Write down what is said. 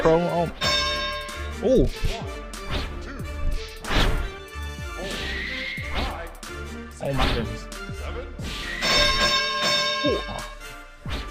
Oh my. Oh. Oh my goodness.